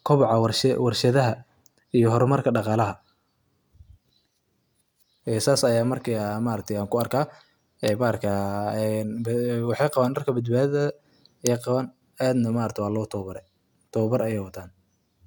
kobucaa warshadaha iyo hormaarka daqaalaha saas aya marka ku arka ee waxey qawan darka badbadadha aadna waa lo tawabare tawaabar ayey wataan.